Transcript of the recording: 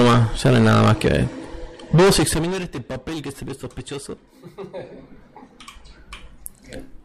nomás, ya no hay nada más que ver. ¿Vos examinar este papel que se ve sospechoso?